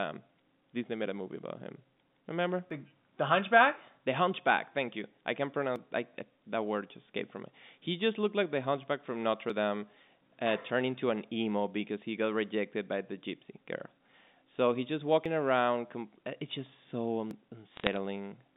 Dame. Disney made a movie about him. Remember? The, the Hunchback? The Hunchback, thank you. I can pronounce I, I, that word just escaped from me. He just looked like the Hunchback from Notre Dame uh, turned into an emo because he got rejected by the gypsy girl. So he's just walking around. Uh, it's just so um, unsettling,